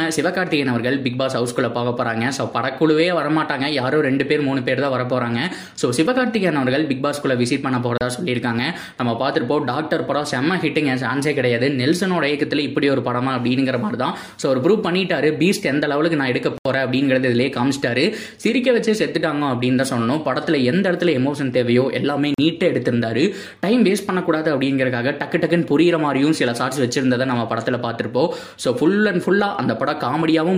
சிவகார்த்திகேயன் அவர்கள் big pass ஹவுஸ்க்குள்ளே போக போகிறாங்க ஸோ படக்குழுவே வரமாட்டாங்க யாரோ ரெண்டு பேர் மூணு பேர் தான் வர போகிறாங்க ஸோ ஸோ சிவகார்த்திகேயன் அவர்கள் பிக் பாஸ்குள்ளே விசிட் பண்ண போகிறதா சொல்லியிருக்காங்க நம்ம பார்த்துருப்போம் டாக்டர் படம் செம்ம ஹிட்டுங்க சான்ஸே கிடையாது நெல்சனோட இயக்கத்தில் இப்படி ஒரு படமா அப்படிங்கிற மாதிரி தான் ஸோ ஒரு ப்ரூவ் பண்ணிட்டாரு பீஸ்ட் எந்த லெவலுக்கு நான் எடுக்க போகிறேன் அப்படிங்கிறது இதிலே காமிச்சிட்டாரு சிரிக்க வச்சு செத்துட்டாங்க அப்படின்னு தான் சொல்லணும் படத்தில் எந்த இடத்துல எமோஷன் தேவையோ எல்லாமே நீட்டாக எடுத்திருந்தாரு டைம் வேஸ்ட் பண்ணக்கூடாது அப்படிங்கிறக்காக டக்கு டக்குன்னு புரிகிற மாதிரியும் சில ஷார்ட்ஸ் வச்சுருந்ததை நம்ம படத்தில் பார்த்துருப்போம் ஸோ ஃபுல் அண்ட் ஃபுல்லாக அந்த படம் காமெடியாகவும்